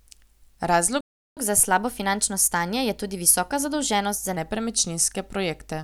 Razlog za slabo finančno stanje je tudi visoka zadolženost za nepremičninske projekte.